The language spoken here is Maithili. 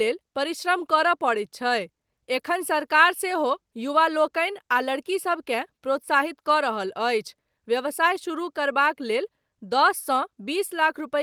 लेल परिश्रम करय पड़ैत छै, एखन सरकार सेहो युवा लोकनि आ लड़कीसबकेँ प्रोत्साहित कऽ रहल अछि, व्यवसाय शुरू करबाक लेल दस सँ बीस लाख रुपैया